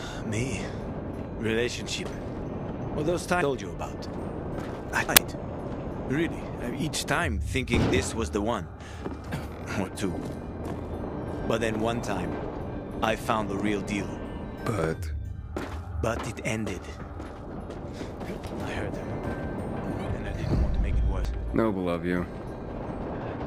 Me? Relationship. Well, those times told you about. tried. Really, uh, each time thinking this was the one. or two. But then one time, I found the real deal. But? But it ended. I heard her. And I didn't want to make it worse. Noble of you.